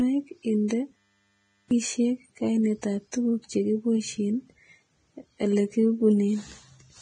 inde torigisiek, kainet ab tuguk chekiboishen, ele kiibunen